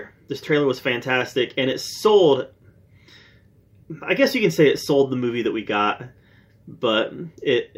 This trailer was fantastic, and it sold. I guess you can say it sold the movie that we got, but it